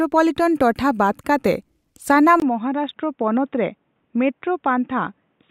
Metropolitan ᱴᱚᱴᱷᱟ ᱵᱟᱫ ᱠᱟᱛᱮ ᱥᱟᱱᱟᱢ ᱢᱚᱦᱟᱨᱟᱥᱴᱨᱚ ᱯᱚᱱᱚᱛᱨᱮ ᱢᱮᱴᱨᱳ ᱯᱟᱱᱛᱷᱟ